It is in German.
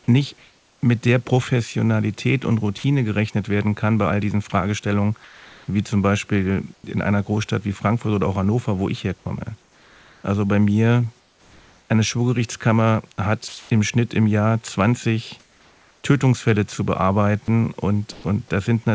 nicht mit der Professionalität und Routine gerechnet werden kann bei all diesen Fragestellungen, wie zum Beispiel in einer Großstadt wie Frankfurt oder auch Hannover, wo ich herkomme. Also bei mir, eine Schwurgerichtskammer hat im Schnitt im Jahr 20 Tötungsfälle zu bearbeiten und, und da sind